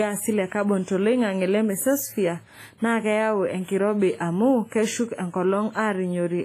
ilgaasi le kabon toloingange le mesosphere naa keyau enkirobi amu keshuk enkolong aarinyoti